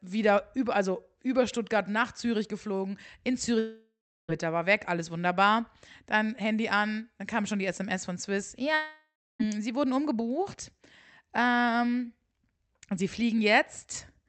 wieder über, also über Stuttgart nach Zürich geflogen, in Zürich Gewitter war weg, alles wunderbar. Dann Handy an, dann kam schon die SMS von Swiss. Ja, ähm, sie wurden umgebucht. Ähm, sie fliegen jetzt